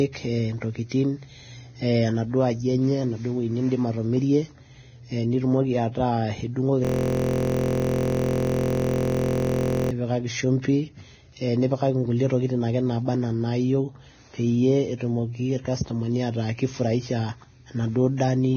eh, ntokitin enaduo aji enye enaduo wueji nindim atomirie eh, nitumoki ataa idung'oki nipikaki shumbi nipikaki nkulie tokitin ake naba ena nayieu peyie etumoki irkastomani ataakifurahisha enaduo daa niyieu